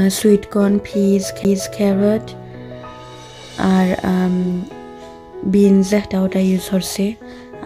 sweetcorn peas carrot আর beans একটা ওটা ইউজ করছি